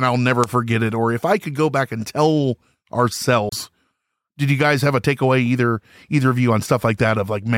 I'll never forget it? Or if I could go back and tell ourselves, did you guys have a takeaway either either of you on stuff like that of like